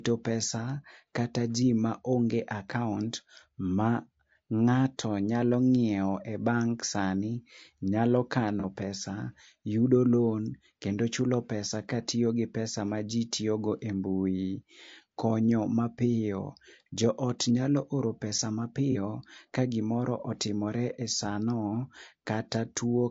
Keto pesa kata ji maonge akaont, ma ng'ato nyalo nyiewo e bank sani nyalo kano pesa, yudo loan kendo chulo pesa katiyo gi pesa maji tiyogo e mbui. Konyo mapiyo. Joot nyalo oro pesa mapiyo ka gimoro otimore e sano kata tuo